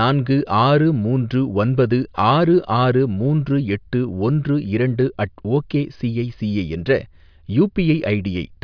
நான்கு ஆறு மூன்று ஒன்பது ஆறு ஆறு மூன்று எட்டு ஒன்று இரண்டு அட் ஓகே சிஐசிஐ என்ற யூபிஐ ஐடியை